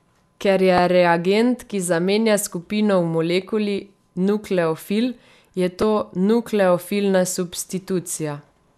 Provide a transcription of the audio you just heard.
Ker je reagent, ki zamenja skupino v molekuli, nukleofil, je to nukleofilna substitucija.